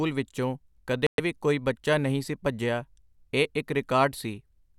ਵਿੱਚੋਂ ਕਦੇ ਵੀ ਕੋਈ ਬੱਚਾ ਨਈ ਸੀ ਭੱਜਿਆ ਇਹ ਇੱਕ ਰਿਕਾਰਡ ਸੀ.